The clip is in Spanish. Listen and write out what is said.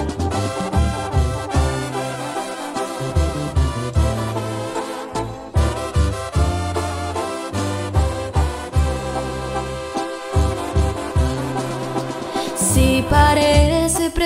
parece